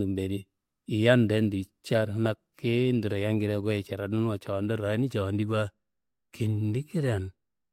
ktantumbedi, yan ndandi ca na kiyitro yanguedea goyo caradunuwa, cafandu raani cafandi ba, kintiguedean